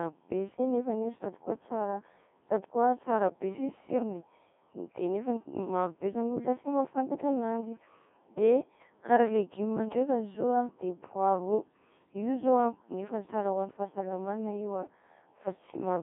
be si nefa io sady kôa tsara tsara be si tsirony dia nefa maro be zany olona tsy mafantatra ananjy. Dia kara légume ndreka zô an dia pôarô io zô an nefa tsara hoan'ny fahasalamana io an fa tsy maro